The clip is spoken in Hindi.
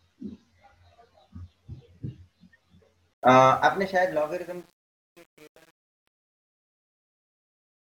Uh, आपने शायद लॉगरिदम्स के table I don't think so आपने देखा हो